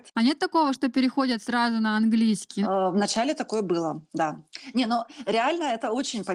А нет такого, что переходят сразу на английский? Э, вначале такое было, да. Не, но реально это очень